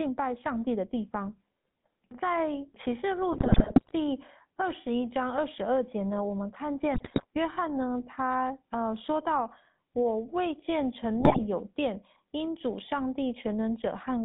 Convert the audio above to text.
拜上帝的地方。在启示录的第二十一章二十二节呢，我们看见约翰呢他呃说到：“我未见城内有殿，因主上帝全能者和